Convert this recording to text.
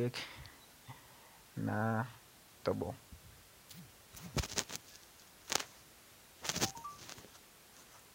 naa toboo.